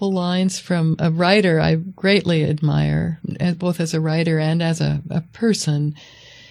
lines from a writer I greatly admire, eh, both as a writer and as a, a person,